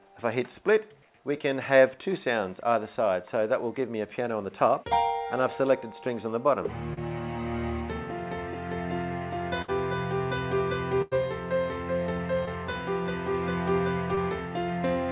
If I hit split, we can have two sounds either side. So that will give me a piano on the top and I've selected strings on the bottom.